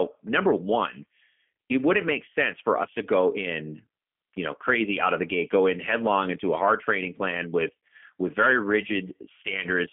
number one, it wouldn't make sense for us to go in, you know, crazy out of the gate, go in headlong into a hard training plan with with very rigid standards,